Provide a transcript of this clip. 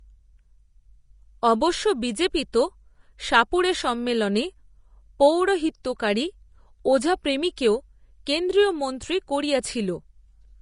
অবশ্য বিজেপি তো, সাপুড়েসম্মেলনে, পৌরোহিত্যকারী, ওঝাপ্রেমীকেও কেন্দ্রীয় মন্ত্রী করিয়াছিল